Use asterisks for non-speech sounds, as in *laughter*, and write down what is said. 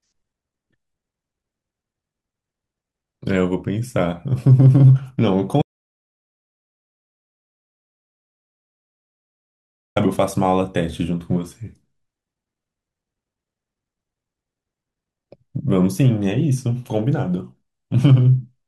É, eu vou pensar. *laughs* Não, com sabe eu faço uma aula teste junto com você. Vamos sim, é isso. Combinado. *laughs*